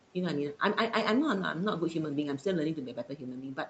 you know what I mean not I I I know I'm not I'm not a good human being I'm still learning to be a better human but it